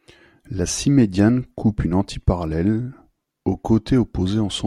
La symédiane coupe une antiparallèle au côté opposé en son